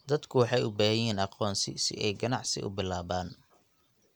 Dadku waxay u baahan yihiin aqoonsi si ay ganacsi u bilaabaan.